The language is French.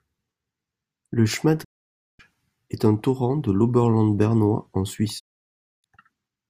Le Schmadribach est un torrent de l'Oberland bernois en Suisse.